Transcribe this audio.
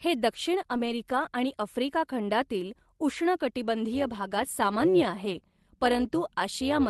हे दक्षिण अमेरिका आणि आफ्रिका खंडातील उष्णकटिबंधीय भागात सामान्य आहे, परंतु आशियामध्ये